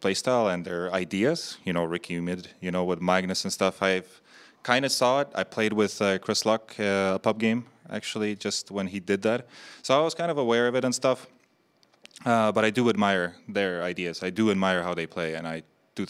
play style and their ideas. You know, Ricky Humid, you know, with Magnus and stuff. I've kind of saw it. I played with uh, Chris Luck uh, a pub game actually just when he did that, so I was kind of aware of it and stuff. Uh, but I do admire their ideas. I do admire how they play, and I do